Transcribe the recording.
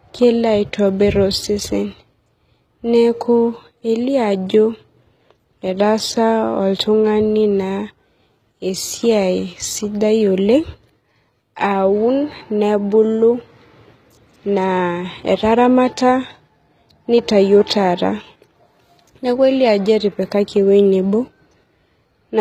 kelo aitobir osesen neaku elio ajo etaasa oltungani esiai sidai oleng aun nebulu, etaramata nitawuo taata kelio ajo ketipikaki esiai nebo na